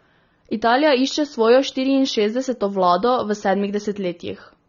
Italija išče svojo štiriinšestdeseto vlado v sedmih desetletjih.